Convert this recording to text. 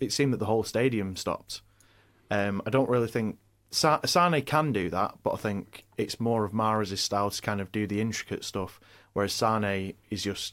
It seemed that the whole stadium stopped. Um, I don't really think Sa- Sane can do that, but I think it's more of Mahrez' style to kind of do the intricate stuff, whereas Sane is just